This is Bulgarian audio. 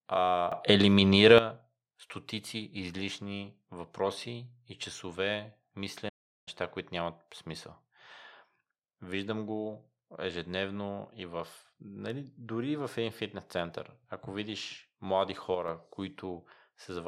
а, елиминира стотици излишни въпроси и часове мислене неща, които нямат смисъл. Виждам го ежедневно и в, нали, дори в един фитнес център. Ако видиш млади хора, които се